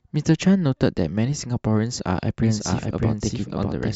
Mister Chan noted that many Singaporeans are apprehensive about taking on the